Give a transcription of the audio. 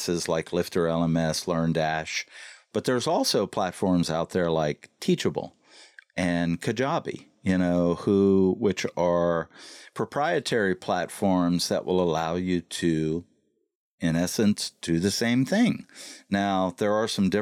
like lifter lms LearnDash but there's also platforms out there like teachable and kajabi you know, who, which are proprietary platforms that will allow you to, in essence, do the same thing. Now, there are some